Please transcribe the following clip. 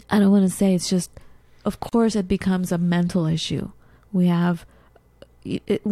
I don't want to say it's just of course it becomes a mental issue. We have it,